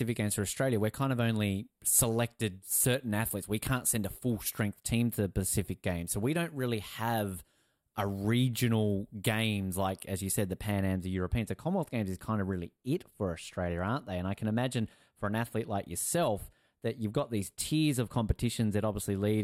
Games for Australia, we're kind of only selected certain athletes. We can't send a full strength team to the Pacific Games. So we don't really have a regional games like as you said the pan ams the europeans the commonwealth games is kind of really it for australia aren't they and i can imagine for an athlete like yourself that you've got these tiers of competitions that obviously lead